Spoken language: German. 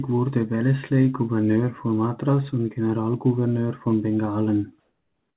wurde Wellesley Gouverneur von Madras und Generalgouverneur von Bengalen.